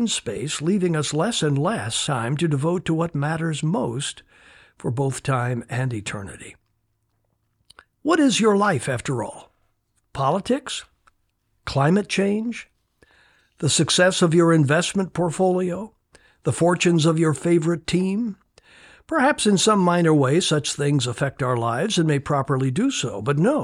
space, leaving us less and less time to devote to what matters most for both time and eternity. What is your life after all? Politics? Climate change? The success of your investment portfolio? The fortunes of your favorite team? Perhaps in some minor way such things affect our lives and may properly do so, but no.